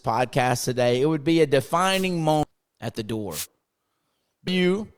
podcast today, it would be a defining moment at the door. you